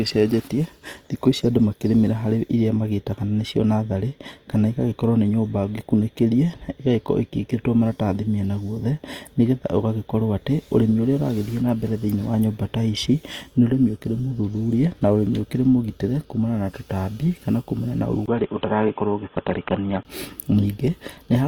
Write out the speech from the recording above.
ũgĩcenjetie, thikũ ici andũ makĩrĩmĩra harĩ ĩria magĩtaga nĩcio natharĩ kana igagĩkorwo nĩ nyũmba ngĩkunĩkĩrie ĩgagĩkorwo ĩgĩkĩrĩtwo maratathi mĩena gũothe nĩgetha gũgagĩkorwo atĩ ũrĩmi ũrĩa ũrakorwo ũgĩthĩĩ nambere thĩiniĩ wa nyũmba ta ici nĩ ũrĩmi ũkĩrĩ mathuthurĩe na nĩũkĩrĩ mũgitĩre kũũmana na tũtambi kana kumana na ũrugarĩ ũtaragĩkorwo ũgĩbatarania. Ningĩ nĩ